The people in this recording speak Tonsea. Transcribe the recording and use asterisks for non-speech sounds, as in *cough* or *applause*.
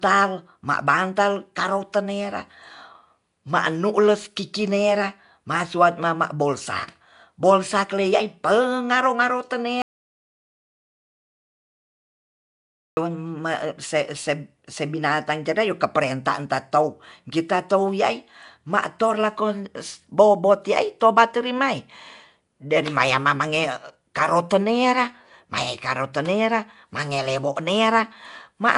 mabangtal karou tenerah ma'nules kiki nera masuat mamabolsa, bolsa kleiyei pengaro ngaro tenera youn *hesitation* se binatang cedeyu kape re'en tanta tou kinta tou yai ma to lakon bobot ti aikoma trimae den maya mamange karoto merah mae karoto nerah mangele mo nera ma